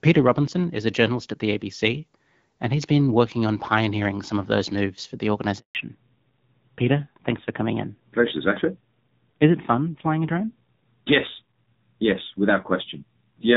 Peter Robinson is a journalist at the ABC, and he's been working on pioneering some of those moves for the organisation. Peter, thanks for coming in. Pleasure, Sasha. Is it fun flying a drone? Yes. Yes, without question. Yeah,